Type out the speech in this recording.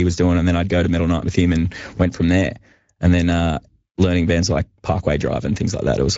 was doing. And then I'd go to Metal Night with him and went from there. And then uh, learning bands like Parkway Drive and things like that, it was